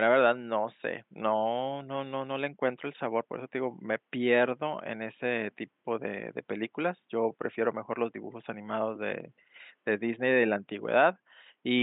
verdad no sé. No, no, no, no le encuentro el sabor, por eso te digo, me pierdo en ese tipo de, de películas. Yo prefiero mejor los dibujos animados de, de Disney de la antigüedad